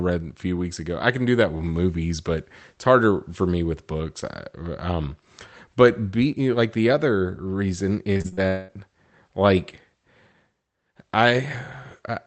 read a few weeks ago. I can do that with movies, but it's harder for me with books. I, um, but B, like the other reason is that, like, I